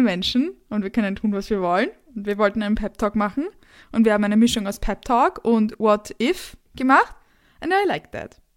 Menschen und wir können tun, was wir wollen. Und wir wollten einen Pep Talk machen und wir haben eine Mischung aus Pep Talk und What If gemacht. And I like that.